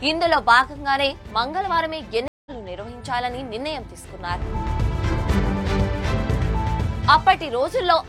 ఇందులో భాగంగానే మంగళవారమే ఎన్నికలు నిర్వహించాలని నిర్ణయం తీసుకున్నారు అప్పటి రోజుల్లో